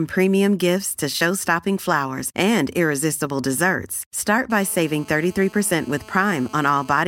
saving prime prime thirty three